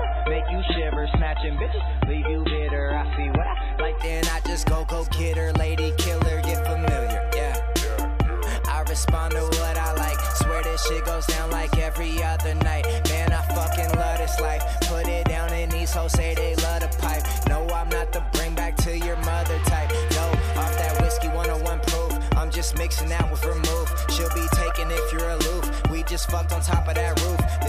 Go go kid or lady killer, get familiar, yeah. I respond to what I like. Swear this shit goes down like every other night. Man, I fucking love this life. Put it down in these hoes, say they love the pipe. No, I'm not the bring back to your mother type. No, off that whiskey 101 proof. I'm just mixing out with remove. She'll be taking if you're aloof. We just fucked on top of that roof.